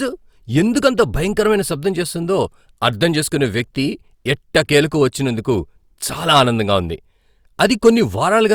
ఎందుకంత భయంకరమైన శబ్దం చేస్తోందో అర్థం చేసుకునే వ్యక్తి ఎట్టకేలకు వచ్చినందుకు చాలా ఆనందంగా ఉంది, అది కొన్ని వారాలుగా